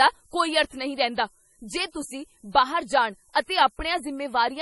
ਦਾ ਕੋਈ ਅਰਥ ਨਹੀਂ ਰਹਿੰਦਾ ਜੇ ਤੁਸੀਂ ਬਾਹਰ ਜਾਣ ਅਤੇ ਆਪਣੀਆਂ ਜ਼ਿੰਮੇਵਾਰੀਆਂ